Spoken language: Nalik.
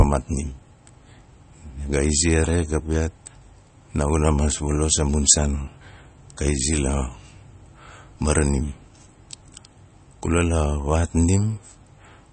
maat nim. ga iziar ga piyaat naaguna maas los a mun saan a kaizi la maran nim. Kula la waatnim a